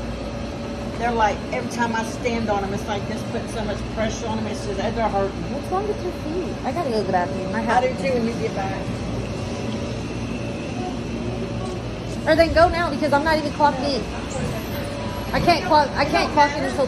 don't. They're like, every time I stand on them, it's like this puts so much pressure on them. It's just, they're hurting. What's wrong with your feet? I gotta go to the bathroom. I, have I do too when you get back. Or then go now because I'm not even clocked in. I can't clock. I can't clock in until